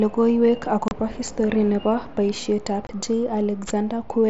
logoiywek akobo histori nebo boisietab J Alexander Kueng